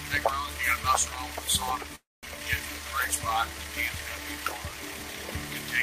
to around, you got to mess around with the sawn and get to the right spot, the to be